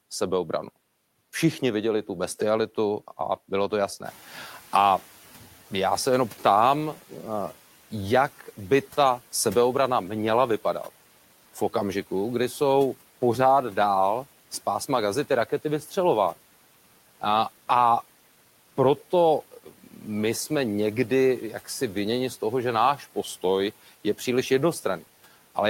sebeobranu. Všichni viděli tu bestialitu a bylo to jasné. A já se jenom ptám, eh, jak by ta sebeobrana měla vypadat v okamžiku, kdy jsou pořád dál z pásma gazy ty rakety vystřelovány. A, a proto eh, my jsme někdy jaksi vyněni z toho, že náš postoj je příliš jednostranný. Ale